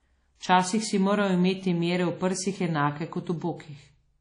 Včasih si moral imeti mere v prsih enake kot v bokih.